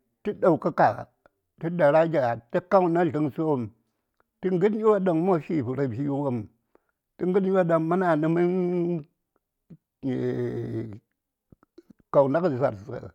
tə daukaka tə daraja tə kauna dləŋsə wopm tə ŋəryo ɗaŋ ma fi vər vi: wopm tə ŋəryo daŋ ma na: nə mən kana ŋə za:rsə mə